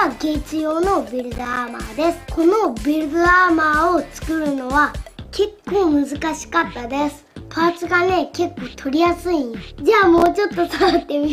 ゲイツ用のビルドアーマーですこのビルドアーマーを作るのは結構難しかったですパーツがね結構取りやすいじゃあもうちょっと触ってみ